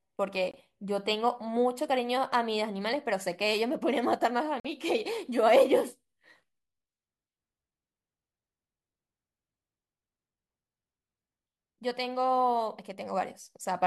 Porque yo tengo mucho cariño a mis animales, pero sé que ellos me pueden matar más a mí que yo a ellos. Yo tengo, es que tengo varios. O sea,